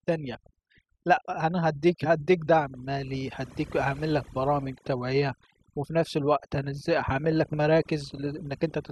التانية لا انا هديك هديك دعم مالي هديك هعمل لك برامج توعية وفي نفس الوقت انا ازاي هعمل لك مراكز ل- انك انت